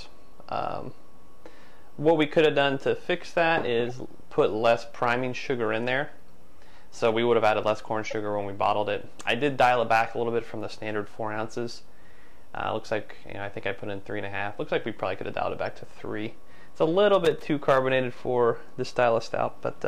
Um, what we could have done to fix that is put less priming sugar in there so we would have added less corn sugar when we bottled it. I did dial it back a little bit from the standard four ounces. Uh, looks like, you know, I think I put in three and a half. Looks like we probably could have dialed it back to three. It's a little bit too carbonated for this style of stout, but